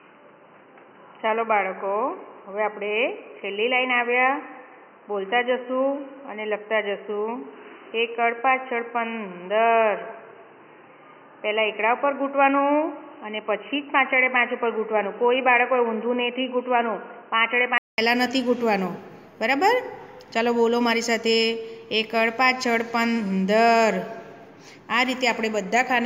ચાલો બાળકો હવે આપણે છેલ્લી લાઈન આવ્યા બોલતા જશું અને લખતા જશું એકડ પાછળ પંદર પહેલાં એકડા ઉપર ગૂંટવાનું અને પછી જ પાંચડે પાંચ ઉપર ગૂંટવાનું કોઈ બાળકોએ ઊંધું નથી ગૂંટવાનું પાંચડે પાંચ પહેલાં નથી ગૂંટવાનું બરાબર ચાલો બોલો મારી સાથે એકળ પાછળ પંદર આ રીતે આપણે બધા